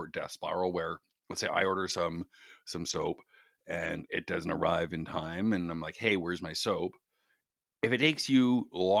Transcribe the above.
death spiral where let's say i order some some soap and it doesn't mm-hmm. arrive in time and i'm like hey where's my soap if it takes you